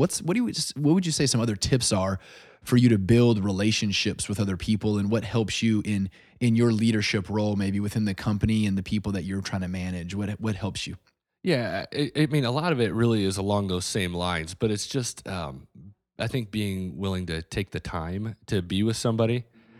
What's what do you what would you say some other tips are for you to build relationships with other people and what helps you in in your leadership role maybe within the company and the people that you're trying to manage? What what helps you? Yeah, I, mean a lot of it really is along those same lines, but it's just um, I think being willing to take the time to be with somebody,